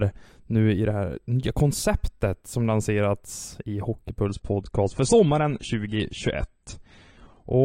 nu i det här nya konceptet som lanserats i Hockeypuls podcast för sommaren 2021. Och